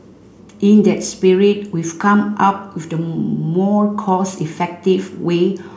in that spirit we've come up with a more cost effective way